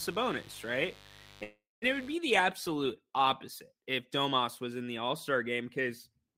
Sabonis, right? And it would be the absolute opposite if Domas was in the All Star game because